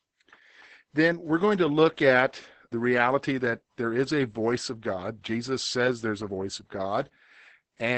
Then we're going to look at the reality that there is a voice of God. Jesus says there's a voice of God.